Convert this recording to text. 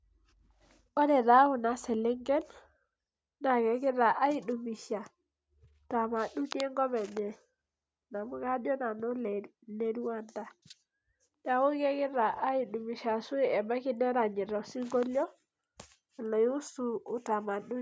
Ore taa kuna selengen naa kegira aidumisha tamaduni enkop enye amu, kajo nanu ne Rwanda. Neaku kegira aidumisha ashu, abaiki neranyita osinkolio enaihusu utamaduni